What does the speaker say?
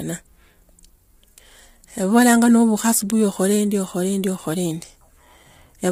ebabolanga nobukha asubuhi okhole ndi okhole ndi okhole ndi.